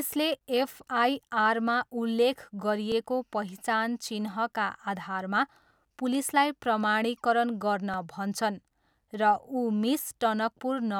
एफआइआरमा उल्लेख गरिएको पहिचान चिह्नका आधारमा पुलिसलाई प्रमाणीकरण गर्न भन्छन् र ऊ मिस टनकपुर